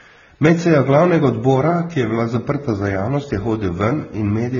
Med sejo glavnega odbora, ki je bila zaprta za javnost, je hodil ven in medije